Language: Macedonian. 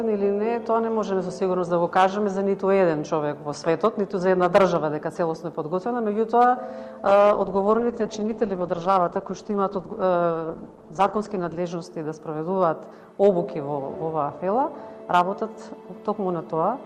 или не, тоа не можеме со сигурност да го кажеме за ниту еден човек во светот, ниту за една држава дека целосно е подготвена, меѓутоа одговорните чинители во државата кои што имаат од, законски надлежности да спроведуваат обуки во, во оваа фела, работат токму на тоа